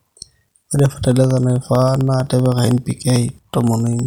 ore fertiliser naifaa na tipika NPK tomon o imiet